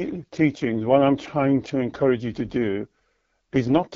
teachings, what I'm trying to encourage you to do is not to